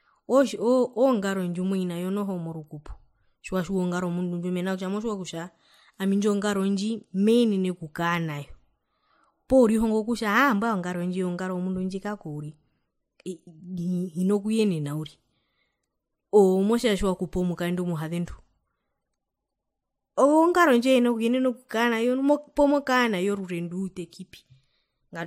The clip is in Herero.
oo ongaro ndjimoi nayo noho korukupo mena kutja motjiwa kutja poo orihongo kutja aahaa mbwae ongaro yomundu ndji kako uriri oo o hino kuyenena uriri ove motja tjiwakupu omukaendu omuhazendu oo ongaro ndjiuhina kuyenena okukara nayo nu poo mokara nayo rure ndutekipi